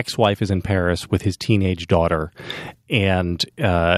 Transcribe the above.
ex-wife is in Paris with his teenage daughter, and uh,